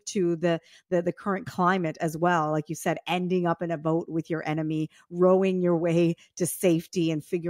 to the, the the, current climate as well like you said ending up in a boat with your enemy rowing your way to safety and figuring